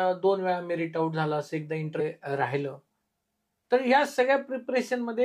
दोन वेळा merit out झालास एकदा इंटरव्ह्यूमध्ये राहिलं तर ह्या सगळ्या प्रिपरेशनमध्ये